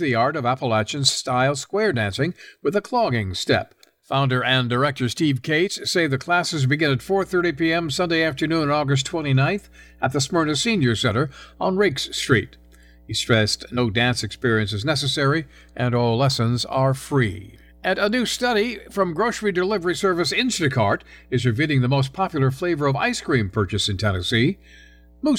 the art of Appalachian style square dancing with a clogging step. Founder and director Steve Cates say the classes begin at 4:30 p.m. Sunday afternoon, August 29th, at the Smyrna Senior Center on Rakes Street. He stressed no dance experience is necessary and all lessons are free. And a new study from grocery delivery service Instacart is revealing the most popular flavor of ice cream purchased in Tennessee. Moose